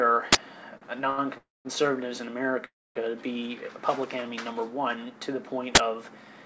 non-conservatives in America to be public enemy number one to the point of